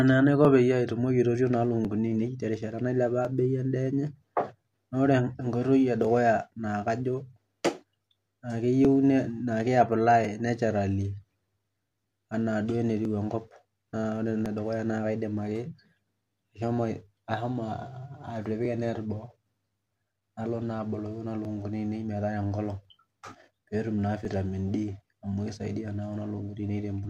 naa enaiko peyie atumoki aitotio naa ilukunguni ainei terishata nailepa naa bei endaa enye naore enkoitoi edukuya naakajo naa keyieu naa ke apply naturally enaa duo enetiu enkop naore enedukuya naa kaidim ake ashomo ahomo atipika enet boo nalo naa aboloki kuna lukunguni ainei metara enkolong peetum naa vitamin D amu kisaidia naa kuna lukunguni ainei